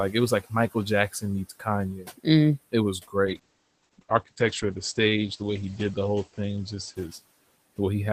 like it was like Michael Jackson meets Kanye. Mm. It was great. Architecture of the stage, the way he did the whole thing, just his what he had